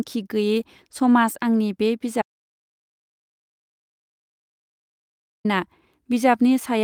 थांखि गैये समाज आंनि बे बिजाबखौ फरायना बिजाबनि सायाव